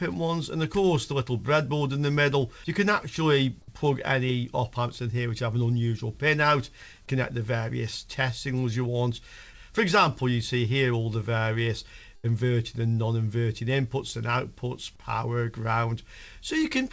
pin ones, and of course the little breadboard in the middle. You can actually plug any op amps in here which have an unusual pin out, connect the various test signals you want. For example, you see here all the various inverted and non-inverted inputs and outputs, power, ground. So you can